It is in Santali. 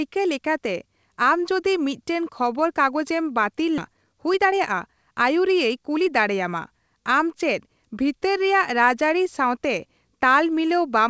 ᱫᱟᱹᱭᱠᱟᱹ ᱞᱮᱠᱟᱛᱮ, ᱟᱢ ᱡᱚᱫᱤ ᱢᱤᱫᱴᱟᱝ ᱠᱷᱚᱵᱚᱨᱠᱟᱜᱚᱡᱽ ᱮᱢ ᱵᱟᱹᱛᱤᱞ ᱦᱩᱭ ᱫᱟᱲᱮᱭᱟᱜᱼᱟ ᱟᱹᱭᱩᱨᱤᱭᱟᱹᱭ ᱠᱩᱞᱤ ᱫᱟᱲᱮᱭᱟᱢᱟ, ᱟᱢ ᱪᱮᱫ ᱵᱷᱤᱛᱟᱹᱨ ᱨᱮᱭᱟᱜ ᱨᱟᱡᱽᱟᱹᱨᱤ ᱥᱟᱶᱛᱮ ᱛᱟᱞ ᱢᱤᱞᱟᱹᱣ ᱵᱟᱢ